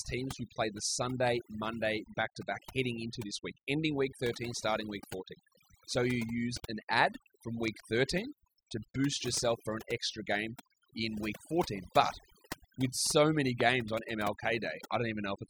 teams who play the Sunday, Monday back to back heading into this week, ending week 13, starting week 14. So you use an ad from week 13 to boost yourself for an extra game in week 14. But with so many games on MLK Day, I don't even know if it's